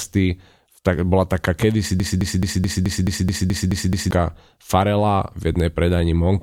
prsty tak bola taká kedysi fotka Farela v jednej predajni